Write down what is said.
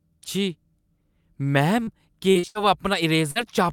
छी! मैम, केशव अपना इरेजर चापा